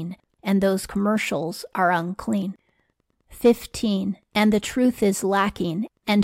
and those commercials are unclean. 15. And the truth is lacking, and